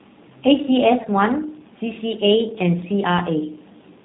A C S one C C A and C R A